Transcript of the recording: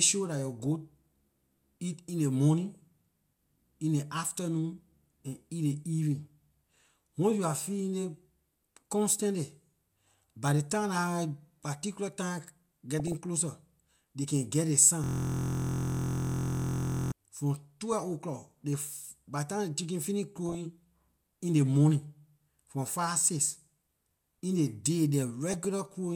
sure dah yor goat eat in ley morning, in ley afternoon and in ley evening. Once you are feeding it constantly, by ley time dah particular time getting closer they can geh ley sign, from twelve o clock ley fir by ley time ley chicken finish crowing in ley morning from five six, in ley day their regular crowing